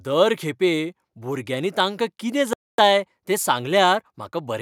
दर खेपे भुरग्यांनी तांका कितें जाय तें सांगल्यार म्हाका